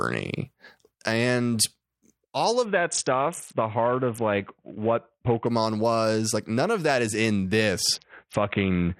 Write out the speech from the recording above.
journey. And all of that stuff, the heart of like what Pokemon was, like none of that is in this fucking